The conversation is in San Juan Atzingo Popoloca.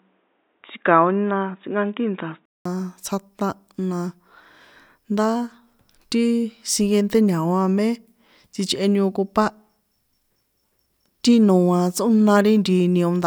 tsi̱ka̱oni na̱ tsinkankí nṭa̱ na tsjaṭán na, ndá tiii, siguiente ña̱o mé, tsíchꞌeni ocupar, ti noa tsꞌóna ri ntii